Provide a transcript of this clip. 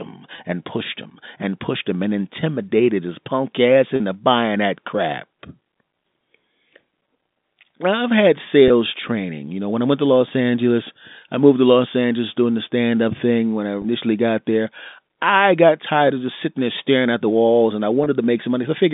him and pushed him and pushed him and intimidated his punk ass into buying that crap. I've had sales training. You know, when I went to Los Angeles, I moved to Los Angeles doing the stand up thing when I initially got there. I got tired of just sitting there staring at the walls and I wanted to make some money. So I figured